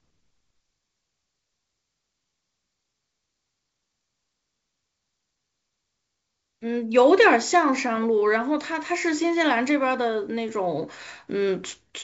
嗯，有点儿像山路，然后它它是新西兰这边儿的那种，嗯，